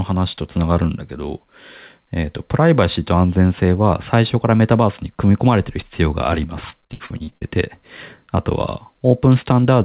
話とつながるんだけど、えーと、プライバシーと安全性は最初からメタバースに組み込まれてる必要がありますっていうふうに言っててあとはオープンスタンダー